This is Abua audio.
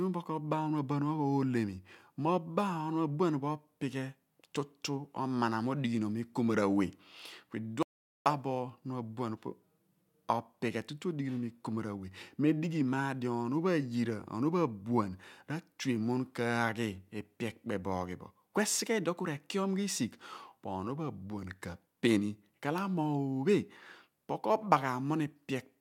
moba ohnju abuan bim opighe tutu odoghinom ikumoor awe ku iphen pho medighi di ohnu pho ayira abuan ra/tyue mun k'aghi epe akpe bo oghi ku esighe iduom ku r'ekiom risigh ohnu pho abuan pho kape ni bin ghalamo oophe po ko/ba ghan mun ipe